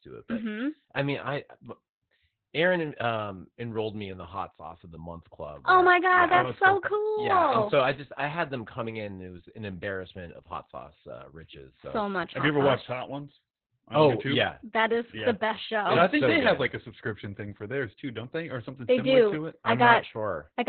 to it. But mm-hmm. I mean, I Erin um, enrolled me in the hot sauce of the month club. Oh where, oh my god, yeah, that's so cool. cool. Yeah, and so I just I had them coming in. it was an embarrassment of hot sauce uh, riches. So, so much. Have you ever sauce. watched Hot Ones? oh, YouTube. Yeah. That is Yeah. the best show. I think so they have like a subscription thing for theirs too, don't they? Or something They similar do. to it? I I'm not got- sure. I